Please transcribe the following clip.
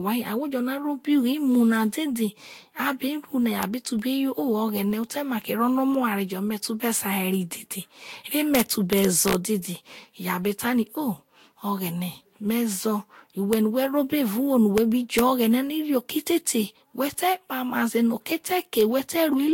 ouha ahwo jo no a ro oba uwuo imu na dede a ho le abi bo no o oghene o te make rono omoware me make re dede re me tube zo dede